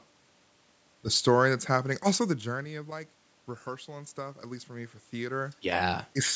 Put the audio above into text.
the story that's happening. Also, the journey of like rehearsal and stuff, at least for me for theater. Yeah. It's